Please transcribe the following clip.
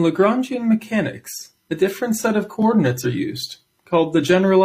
Lagrangian mechanics, a different set of coordinates are used, called the generalized